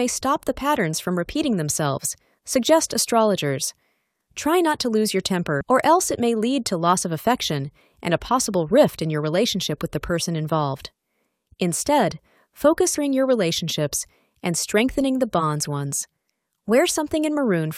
may stop the patterns from repeating themselves, suggest astrologers. Try not to lose your temper, or else it may lead to loss of affection and a possible rift in your relationship with the person involved. Instead, focus nurturing your relationships and strengthening the bonds ones. Wear something in maroon